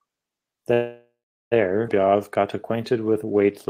There Vorobyov got acquainted with weightlifting,